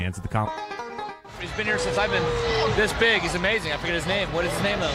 fans at the Coliseum. He's been here since I've been this big. He's amazing. I forget his name. What is his name, though?